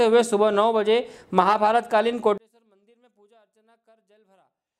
हुए सुबह नौ बजे महाभारत कालीन कोटेश्वर मंदिर में पूजा अर्चना कर जल भरा